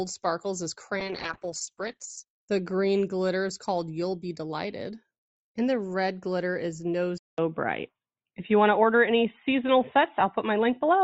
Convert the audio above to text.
sparkles is Cran Apple Spritz. The green glitter is called You'll Be Delighted. And the red glitter is Nose So Bright. If you want to order any seasonal sets, I'll put my link below.